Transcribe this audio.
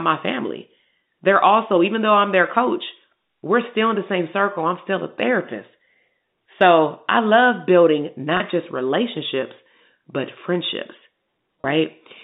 my family. They're also, even though I'm their coach, we're still in the same circle. I'm still a therapist. So I love building not just relationships, but friendships, right?